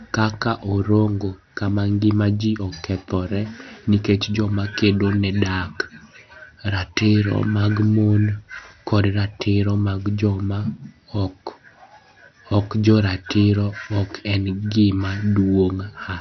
kaka Orongo, kama ngima ji okethore nikech joma kedo ne dak, ratiro mag mon koda ratiro mag joma ok jo ratiro ok en gima duong'